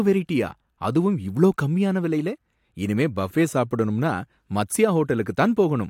வெரைட்டியா! அதுவும் இவ்ளோ கம்மியான விலைல! இனிமே பஃபே சாப்பிடணும்னா மத்சியா ஹோட்டலுக்குத் தான் போகணும்.